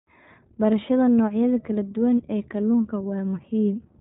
Barashada noocyada kala duwan ee kalluunka waa muhiim.